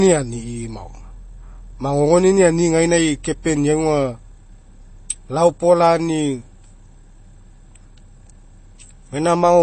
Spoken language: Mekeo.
niniani'imaoma, magogo niniani'i gainai kekeniau aga laopolani'i, gaina